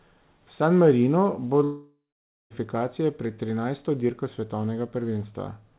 V San Marinu bodo kvalifikacije pred trinajsto dirko svetovnega prvenstva.